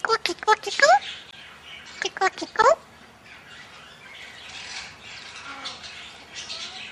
Tickle, tickle, tickle. Tickle, tickle.